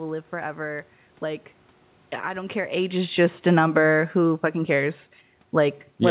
will live forever. Like, I don't care. Age is just a number. Who fucking cares? Like,